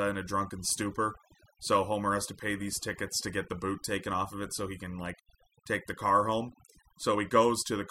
in a drunken stupor. So Homer has to pay these tickets to get the boot taken off of it so he can like take the car home. So he goes to the